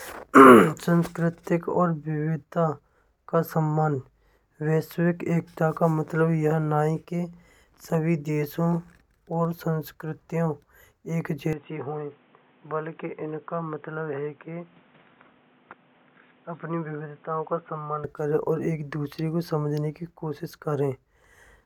सांस्कृतिक और विविधता का सम्मान वैश्विक एकता का मतलब यह नाहीं के सभी देशों और संस्कृतियों एक जैसी होय। बल्कि इनका मतलब है कि अपनी विविधताओं को सम्मान करें और एक दूसरे को समझने की कोशिश करें।